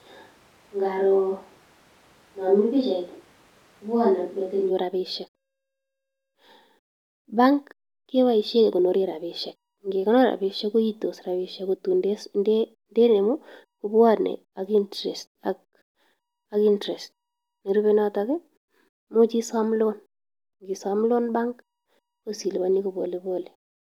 Ngaro no mi pichait, kobwone metit nyu rabisiek. Bank keboisie kegonoree rabisiek. Ngegonor rabisiek koitos rabisiek kotun nde ndenemu kobwone ak intrest ak ak intrest. Nerube notok, much isom loan. Ngisom loan bank kotos iliboni kopolepole.